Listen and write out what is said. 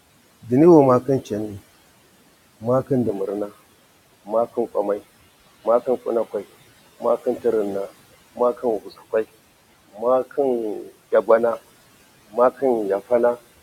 Dini wa ma khin cani, ma khin diburna, ma khin kwamai, ma khin ƙunakwai, ma khin tirinna, ma khin whusakwa, ma khin begwana makhin gyiyafana,